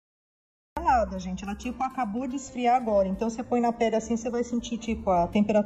gelada, gente. Ela, tipo, acabou de esfriar agora. Então, você põe na pele assim, você vai sentir, tipo, a temperatura